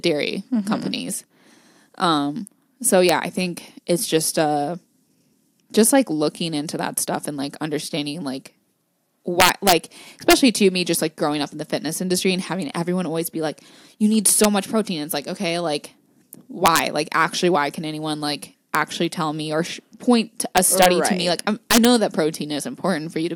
dairy mm-hmm. companies. Um, so yeah, I think it's just uh, just like looking into that stuff and like understanding like why like especially to me just like growing up in the fitness industry and having everyone always be like you need so much protein it's like okay like why like actually why can anyone like actually tell me or sh- point a study right. to me like I'm, i know that protein is important for you to